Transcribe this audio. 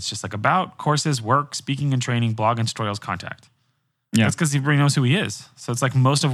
It's just like about courses, work, speaking and training, blog and tutorials, contact. Yeah. That's because everybody knows who he is. So it's like most of